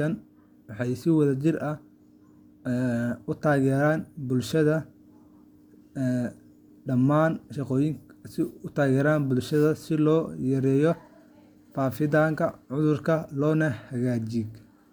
waxay si wadajir ah u taageeraan bulshada si loo yareeyo faafidda cudurka loona xoojiyo ka